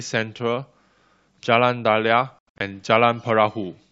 Centre Jalan Daliah and Jalan Perahu